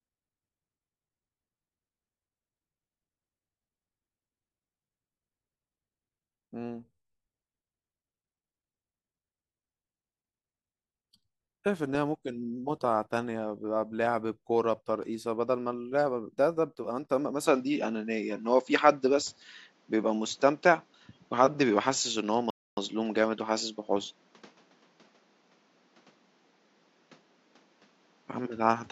امم شايف ان هي ممكن متعة تانية بقى بلعب بكورة بترقيصة بدل ما اللعبة ده ده بتبقى انت م- مثلا دي أنانية ان هو في حد بس بيبقى مستمتع وحد بيبقى حاسس ان هو مظلوم جامد وحاسس بحزن يا عم تعالى